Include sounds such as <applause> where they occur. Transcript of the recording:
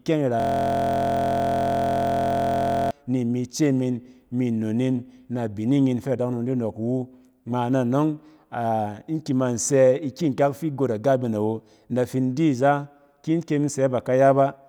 ikyɛng ira ni imi ice min, ni nnon nin, na bining in fɛ adaknom di nↄk iwu. Ngma na nↄng <hesitation> in ki man sɛ ikyikak fi igot agap in awo. in da fin in di aza, ki in kyem in sɛ nabak kaya ba,